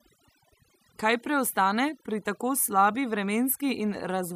Kaj preostane pri tako slabi vremenski in